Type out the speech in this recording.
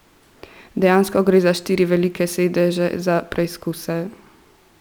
Dejansko, gre za štiri velike sedeže za preizkuse.